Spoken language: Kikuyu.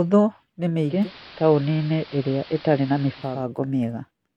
nĩ mĩingĩ taũni-inĩ iria itarĩ na mĩbango mĩega